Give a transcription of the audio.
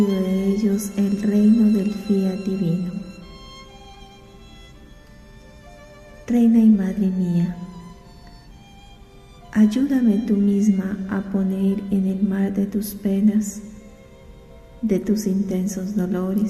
de ellos el reino del fía divino. Reina y Madre mía, Ayúdame tú misma a poner en el mar de tus penas, de tus intensos dolores,